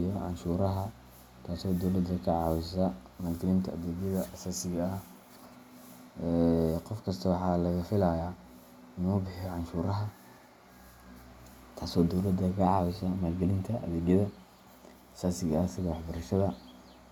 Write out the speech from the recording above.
canshuuraha, taasoo dowladda ka caawisa maalgelinta adeegyada aasaasiga ah sida waxbarashada,